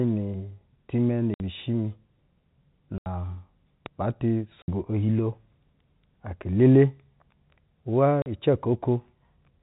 ni-itimɛ ne bishi mi, baa tu sugo ohilo aka-elele. Uwa ici aka oko,